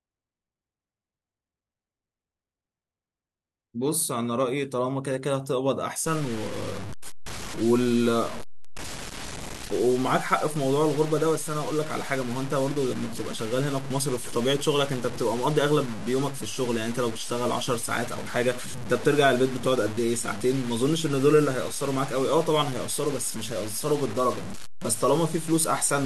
بص انا رايي طالما كده كده هتقبض احسن و... وال... ومعاك حق في موضوع الغربة ده بس أنا أقول لك على حاجة ما هو أنت برضو لما بتبقى شغال هنا في مصر في طبيعة شغلك أنت بتبقى مقضي أغلب يومك في الشغل يعني أنت لو بتشتغل 10 ساعات أو حاجة أنت بترجع البيت بتقعد قد إيه ساعتين ما أظنش إن دول اللي هيأثروا معاك أوي أه طبعا هيأثروا بس مش هيأثروا بالدرجة بس طالما في فلوس أحسن